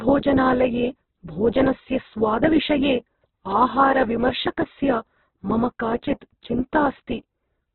नूतनभोजनालये भोजनस्य स्वादविषये आहारविमर्शकस्य मम काचित् चिन्तास्ति।